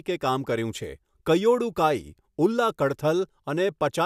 કામ કર્યું છેઃ 'કૈયોડુ કાઈ', 'ઉલ્લા કડથલ' અને 'પચાઈ